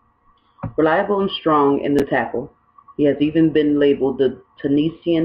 Reliable and strong in the tackle, he has even been labelled "the Tunisian